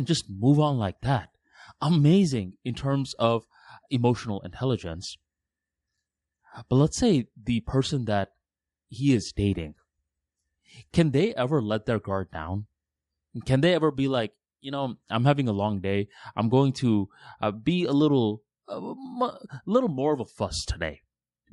just move on like that. Amazing in terms of emotional intelligence. But let's say the person that he is dating can they ever let their guard down? Can they ever be like, you know, I'm having a long day. I'm going to uh, be a little, a uh, little more of a fuss today,